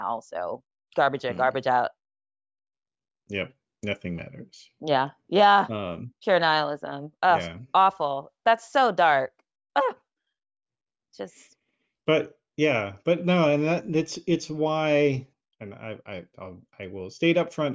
now. So garbage in, mm. garbage out. Yep. Nothing matters. Yeah. Yeah. Um, Pure nihilism. yeah. awful. That's so dark. Just. But yeah, but no, and that it's it's why, and I I I'll, I will state up front.